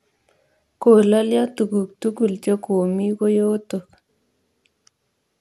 Kolalyo tuguk tukul che komi koyotok.